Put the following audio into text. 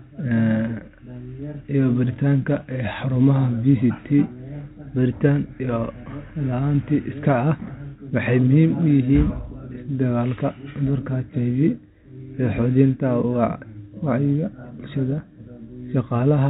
iyo baaritaanka ee xarumaha VCTiga Baaritaan iyo La-talin Iskaa ah waxay muhiim u yihiin la-dagaallanka cudurka HIVga iyo xoojinta wacyiga bulshada. Shaqaalaha